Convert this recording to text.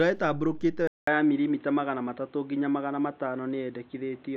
ĩtambũrũkite wega ya milimita magana matatũ nginya magana matano nĩ yendekithĩtio